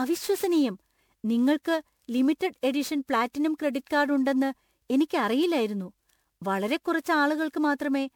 അവിശ്വസനീയം! നിങ്ങൾക്ക് limited edition platinum credit card ഉണ്ടെന്ന് എനിക്കറിയില്ലായിരുന്നു. വളരെ കുറച്ച് ആളുകൾക്ക് മാത്രമേ